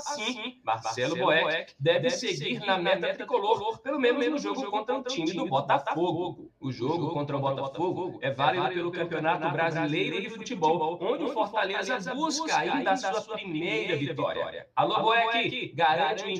Assim, Marcelo Boeck deve seguir na meta tricolor, pelo menos no jogo contra o time do Botafogo. O jogo contra o Botafogo é válido pelo Campeonato Brasileiro de Futebol, onde o Fortaleza busca ainda a sua primeira vitória. Alô, Boeck, garante